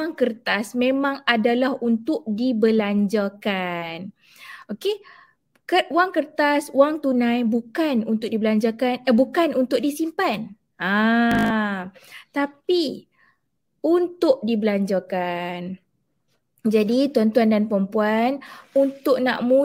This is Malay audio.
kertas memang adalah untuk dibelanjakan. Okey? Ker- wang kertas, wang tunai bukan untuk dibelanjakan, eh, bukan untuk disimpan. Ah. Tapi untuk dibelanjakan. Jadi tuan-tuan dan puan-puan, untuk nak